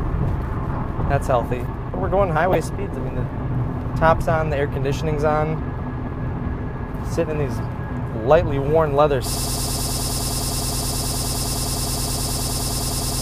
That's healthy. But we're going highway speeds. I mean, the top's on, the air conditioning's on. Sitting in these lightly worn leather